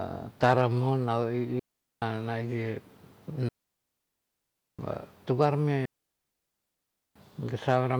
taram maun naire nap, pa tuga tame ga save rang